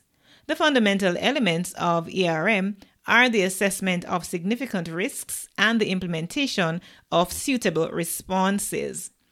The fundamental elements of ERM are the assessment of significant risks and the implementation of suitable responses.